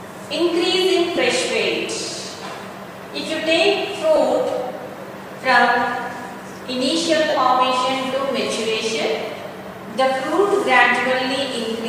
Increase in fresh weight. If you take fruit from initial formation to maturation, the fruit gradually